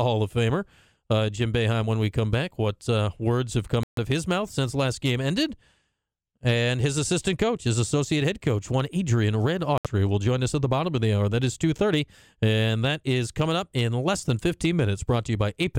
Hall of Famer uh, Jim Boeheim when we come back. What uh, words have come of his mouth since last game ended? And his assistant coach, his associate head coach, one Adrian Red Autry, will join us at the bottom of the hour. That is 2.30, and that is coming up in less than 15 minutes, brought to you by Apex